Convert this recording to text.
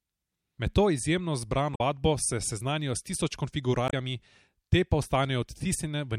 Med to izjemno zbrano vadbo se seznanijo s tisoč konfiguracijami, te pa ostanejo odtisnjene v